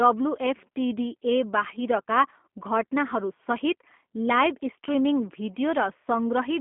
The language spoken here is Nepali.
डब्लुएफटिडिए बाहिरका घटनाहरूसहित लाइभ स्ट्रिमिङ भिडियो र सङ्ग्रहित